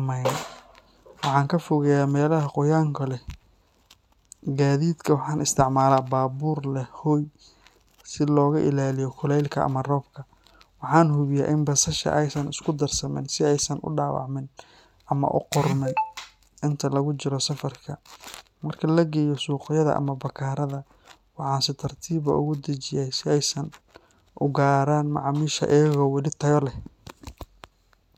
uumeyn. Waxaan ka fogeeyaa meelaha qoyaanka leh. Gaadiidka, waxaan isticmaalaa baabuur leh hoy si looga ilaaliyo kulaylka ama roobka. Waxaan hubiyaa in basasha aysan isku darsamin si aysan u dhaawacmin ama u qudhmin inta lagu jiro safarka. Marka la geeyo suuqyada ama bakhaarada, waxaan si tartiib ah uga dajiyaa si ay u gaaraan macaamiisha iyagoo weli tayo leh.